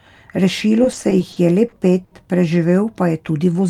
Rešilo se jih je le pet, preživel pa je tudi